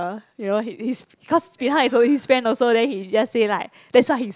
you know his his cause bin hao always his friend also then he just say like that's what he